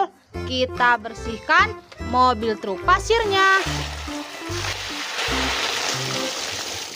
Kita bersihkan mobil truk pasirnya.